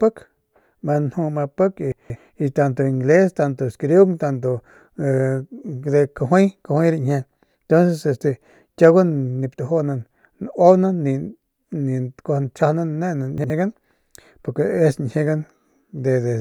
pik tanto ingles tanto xkariung tanto de ru kajuay kajuay rañjientuns kiauguan nip tajuunan nuaunan chjajanan nenan biu ñjiegan porque es ñjiegan desde